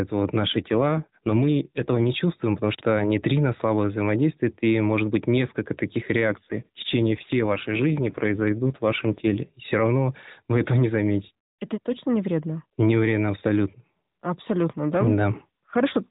вот наши тела, но мы этого не чувствуем, потому что нейтрино слабо взаимодействует, и может быть несколько таких реакций в течение всей вашей жизни произойдут в вашем теле, и все равно вы этого не заметите. Это точно не вредно? Не вредно абсолютно. Абсолютно, да? Да. Хорошо,